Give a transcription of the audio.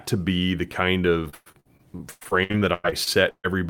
to be the kind of frame that I set everybody